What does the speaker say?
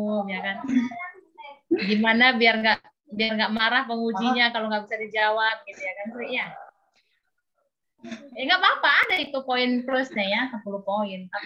ya kan. Gimana biar nggak biar nggak marah pengujinya kalau nggak bisa dijawab gitu ya kan Sri ya ya nggak apa-apa ada itu poin plusnya ya 10 poin